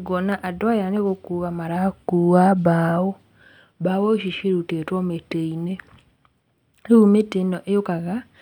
nĩnguona andũ aya nĩgũkua marakua mbaũ, mbaũ ici cirutĩtwo mĩtĩ-inĩ rĩu mĩtĩ ĩnoyũkaga